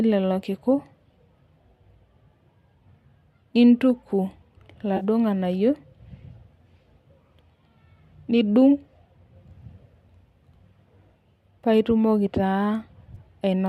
lelo kiku, nintuki iladuoo nganayio nidung. paa itumoki taa